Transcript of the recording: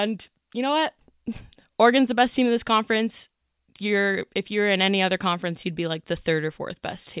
and you know what? Oregon's the best team in this conference you're if you're in any other conference, you'd be like the third or fourth best